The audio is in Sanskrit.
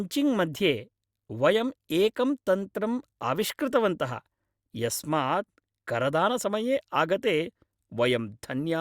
क्रञ्चिङ्ग् मध्ये, वयं एकं तन्त्रं आविष्कृतवन्तः, यस्मात् करदानसमये आगते वयं